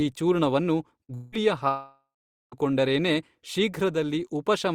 ಈ ಚೂರ್ಣವನ್ನು ಗೂಳಿಯ ಕೊಂಡರೇನೇ ಶೀಘ್ರದಲ್ಲಿ ಉಪಶಮನ